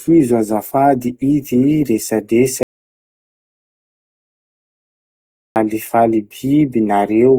Tohizo azafady ity resadresaky falifaly biby nareo